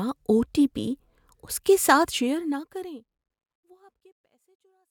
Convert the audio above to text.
او T P اس کے ساتھ شیئر نہ کریں۔ وہ آپ کے پیسے چرا